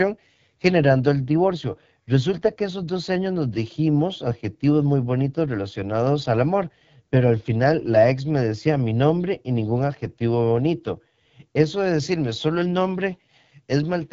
generando el divorcio. Resulta que esos 12 años nos dijimos adjetivos muy bonitos relacionados al amor, pero al final la ex me decía mi nombre y ningún adjetivo bonito. Eso de decirme solo el nombre es